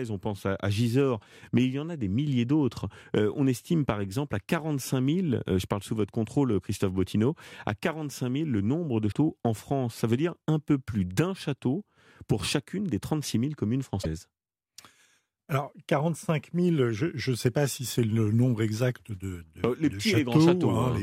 on pense à, à, Gisors, mais il y en a des milliers d'autres. on estime, par exemple, à 45 000, je parle sous votre contrôle, Christophe Bottineau, à 45 000 le nombre de châteaux en France. Ça veut dire un peu plus d'un château pour chacune des 36 000 communes françaises. Alors, 45 000, je ne sais pas si c'est le nombre exact de, euh, les petits châteaux, et les grands châteaux.